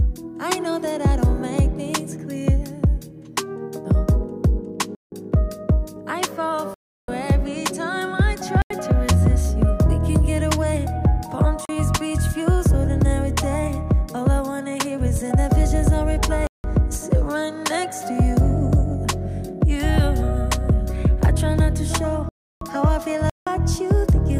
I know that I don't make things clear. No. I fall every time I try to resist you. We can get away. Palm trees, beach views, ordinary day. All I wanna hear is in the visions on replay. Sit right next to you. to show how I feel about you. Think you